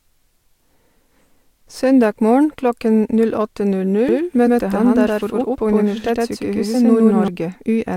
Søndag morgen klokken 08:00 møtte han derfor opp på Universitetssykehuset Nord-Norge